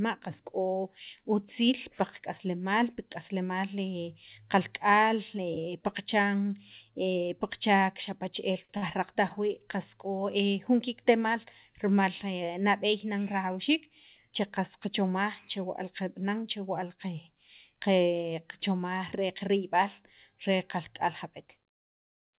k'o utziil pi k'aslemaal kalk'al pi kachan pi kachaak xapa' che'el kajraqataj wii' qas k'o jun ki'kitemaal rimal nab'eey nan rajawxiik che qas qachomaj chewa' li qab'an chewa' li qe kachomaj re katiyb'al re qalk'aal jab'eek